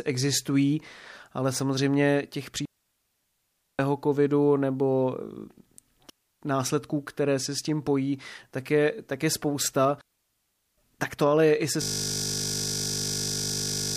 existují, ale samozřejmě těch covidu nebo eh, následků, které se s tím pojí, tak je, tak je spousta tak to ale je i se tomu